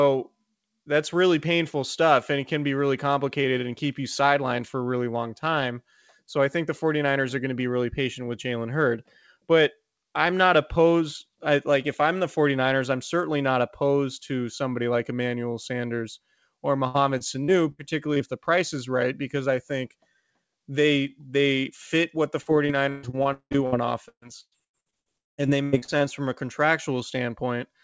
that's really painful stuff and it can be really complicated and keep you sidelined for a really long time. So I think the 49ers are going to be really patient with Jalen Hurd. But I'm not opposed. I, like, if I'm the 49ers, I'm certainly not opposed to somebody like Emmanuel Sanders or Mohamed Sanu, particularly if the price is right, because I think they they fit what the 49ers want to do on offense and they make sense from a contractual standpoint.